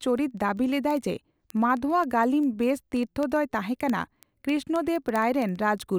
ᱪᱚᱨᱤᱛ ᱫᱟᱹᱵᱤ ᱞᱮᱫᱟᱭ ᱡᱮ ᱢᱟᱫᱷᱳᱣᱟ ᱜᱟᱹᱞᱤᱢ ᱵᱮᱥ ᱛᱤᱨᱛᱷᱚ ᱫᱚᱭ ᱛᱟᱦᱮᱸᱠᱟᱱᱟ ᱠᱨᱤᱥᱱᱚ ᱫᱮᱹᱵᱽ ᱨᱟᱭ ᱨᱮᱱ ᱨᱟᱡᱽᱜᱩᱨᱩ